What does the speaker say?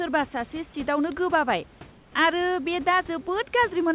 सोरबा सासे सीटआवनो गोबाबाय आरो बे दा जोबोद गाज्रि